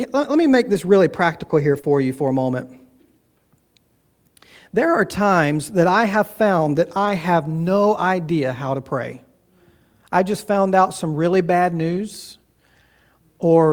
let me make this really practical here for you for a moment. There are times that I have found that I have no idea how to pray. I just found out some really bad news or